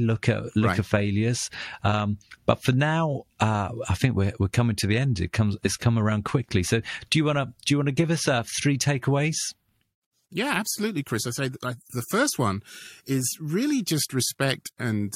Look at look right. at failures. Um, but for now, uh, I think we're we're coming to the end. It comes it's come around quickly. So do you want to do you want to give us uh, three takeaways? Yeah, absolutely, Chris. I say I, the first one is really just respect and